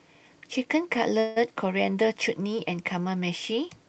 Chicken Cutlet Coriander Chutney and Kamameshi